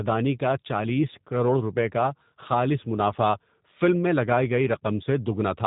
مردانی کا چالیس کروڑ روپے کا خالص منافع فلم میں لگائی گئی رقم سے دوگنا تھا۔